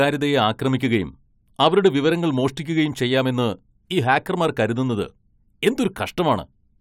സ്വകാര്യതയെ ആക്രമിക്കുകയും അവരുടെ വിവരങ്ങൾ മോഷ്ടിക്കുകയും ചെയ്യാമെന്ന് ഈ ഹാക്കർമാർ കരുതുന്നത് എന്തൊരു കഷ്ടമാണ്!